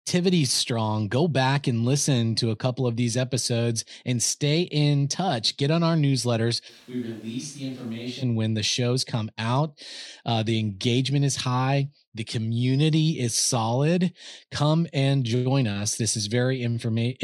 activity strong, go back and listen to a couple of these episodes and stay in touch. Get on our newsletters. We release the information when the shows come out. Uh, the engagement is high. The community is solid. Come and join us. This is very informa-